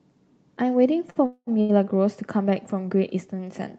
I'm waiting for Milagros to come back from Great Eastern Centre